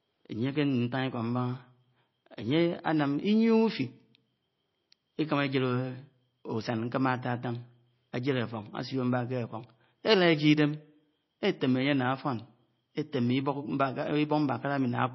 anyé ké amì ńtan iḱo ḿbahà añye añam ihie ufik, ekamá ejid, uśan nkéma tàn tàn ajéd áfon asie mbád ke afọ, elad ejie idem etem anye la afon, étemé ibok mbakala ami na